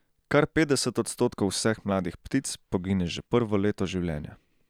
Kar petdeset odstotkov vseh mladih ptic pogine že prvo leto življenja.